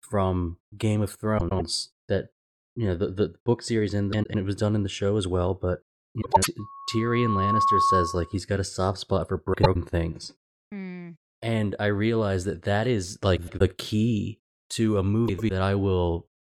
from Game of Thrones that you know the the book series and and it was done in the show as well, but you know T- Tyrion Lannister says like he's got a soft spot for broken things, mm. and I realize that that is like the key to a movie that I will